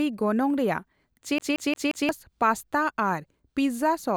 ᱜᱚᱱᱚᱝ ᱨᱮᱭᱟᱜ ᱪᱮᱯᱷᱵᱚᱥᱥ ᱯᱟᱥᱛᱟ ᱟᱨ ᱯᱤᱡᱡᱟ ᱥᱚᱥ